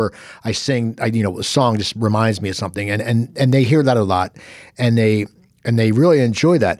I sing, I, you know, a song just reminds me of something. And, and, and they hear that a lot and they, and they really enjoy that.